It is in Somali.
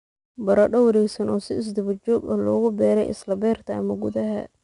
baradho wareegsan oo si isdaba joog ah loogu beeray isla beerta ama gudaha